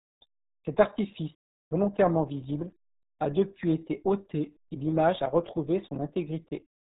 Cet artifice, volontairement visible, a depuis été ôté et l'image a retrouvé son intégrité.